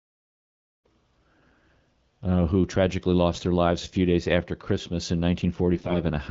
children, uh, who tragically lost their lives a few days after Christmas in 1945 in a